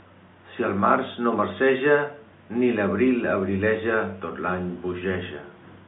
Si el març no marceja ni l'abril abrileja, tot l'any bogeja.